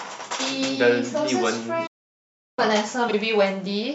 !ee! closest friend Vanessa maybe Wendy